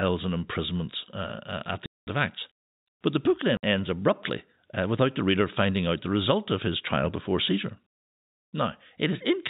and imprisonments uh, uh, at the of Acts. But the book then ends abruptly uh, without the reader finding out the result of his trial before Caesar. Now, it is